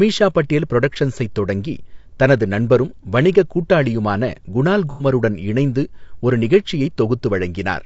அமீஷா படேல் புரொடக்ஷன்ஸைத் தொடங்கி, தனது நண்பரும் வணிக கூட்டாளியுமான குனால் கூமருடன் இணைந்து ஒரு நிகழ்ச்சியை தொகுத்து வழங்கினார்.